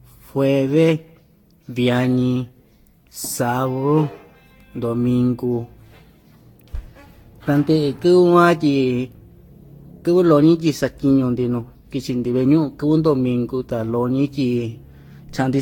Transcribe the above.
fueve viañi sauru ndominku tandɨ'ɨ kɨvɨ van tyi kɨvɨ loñi tyi satyiñu‑ndi nu kichi‑ndi ve'e ñu'un kɨvɨ ndominku ta loñi tyi cha'andi